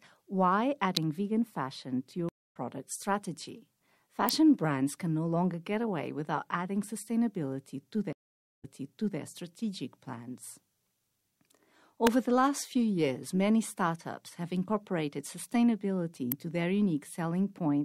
why adding vegan fashion to your product strategy? Fashion brands can no longer get away without adding sustainability to their strategic plans. Over the last few years, many startups have incorporated sustainability into their unique selling point